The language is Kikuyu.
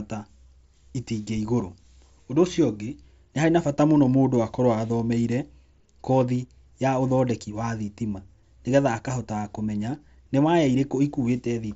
itingĩ igũrũ. Ũndũ ũcio ũngĩ nĩ harĩ na bata mũno mũndũ akorwo athomeire kothi ya ũthondeki wa thitima nĩ getha akahotaga kũmenya nĩ waya irĩkũ ikũĩte